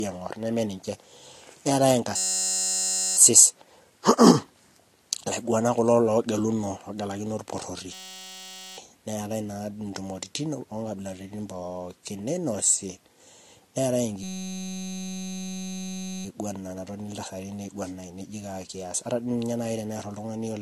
aingur laiguanak kulo ogeluno eetae naa ntumoritin pookin ninosi neetae enkiguana peji kaa kias ana nai. Tenear oltungani